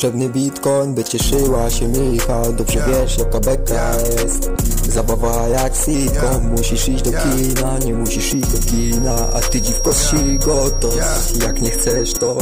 bitcoin, by cieszyła się Michał. Dobrze yeah. wiesz jaka beka jest Zabawa jak sitcom yeah. Musisz iść do yeah. kina, nie musisz iść do kina A ty dziwko z gotos Jak nie chcesz to